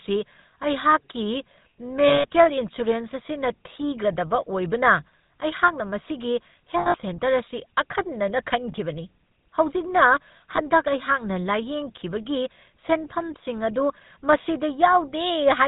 ꯑꯁꯤ ꯑꯩꯍꯥꯛꯀꯤ medical insurance ꯑꯁꯤꯅ ꯊꯤꯒꯗꯕ ꯑꯣꯏꯕꯅ ꯑꯩꯍꯥꯛꯅ ꯃꯁꯤꯒꯤ ꯍꯦꯜꯊ ꯁꯦꯟꯇꯔ ꯑꯁꯤ ꯑꯈꯟꯅꯅ ꯈꯟꯈꯤꯕꯅꯤ ꯫ ꯍꯧꯖꯤꯛꯅ ꯍꯟꯗꯛ ꯑꯩꯍꯥꯛꯅ ꯂꯥꯌꯦꯡꯈꯤꯕꯒꯤ ꯁꯦꯟꯐꯝꯁꯤꯡ ꯑꯗꯨ ꯃꯁꯤꯗ ꯌꯥꯎꯗꯦ